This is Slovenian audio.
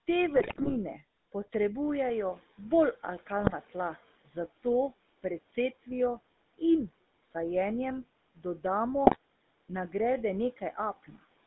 Te vrtnine potrebujejo bolj alkalna tla, zato pred setvijo in sajenjem dodamo na grede nekaj apna.